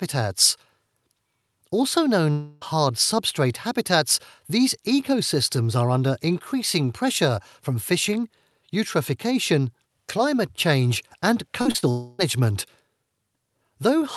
habitats. Also known hard substrate habitats, these ecosystems are under increasing pressure from fishing, eutrophication, climate change, and coastal management. Though